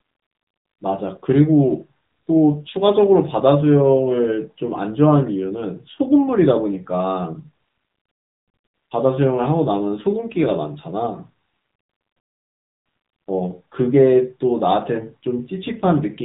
맞아. 그리고 또 추가적으로 바다 수영을 좀 안 좋아하는 이유는 소금물이다 보니까 바다 수영을 하고 나면 소금기가 많잖아. 어, 그게 또 나한텐 좀 찝찝한